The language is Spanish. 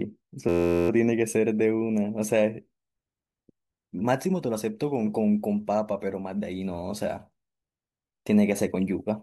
eso tiene que ser de una. O sea, máximo te lo acepto con, con, con papa, pero más de ahí no, o sea, tiene que ser con yuca.